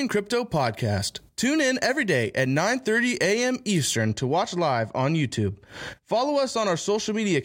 and Crypto podcast. Tune in every day at 9:30 a.m. Eastern to watch live on YouTube. Follow us on our social media